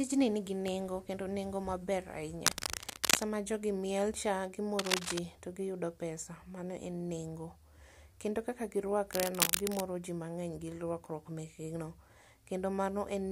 Tijni nigi nengo kendo nengo maber ahinya. Sama jogi mielcha gimoro ji to giyudo pesa mano en nengo. Kendo kaka girwakre no gimoro ji mang'eny gio rwakruok mekgi no. Kendo mano en